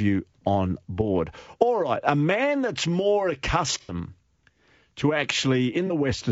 you on board. All right, a man that's more accustomed to actually in the West